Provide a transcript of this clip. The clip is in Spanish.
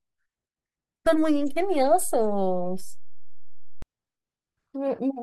son muy ingeniosos. Me, me